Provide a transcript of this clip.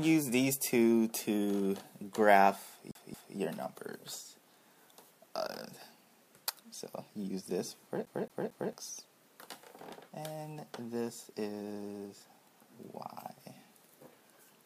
use these two to graph your numbers. Uh, so use this for x, and this is y.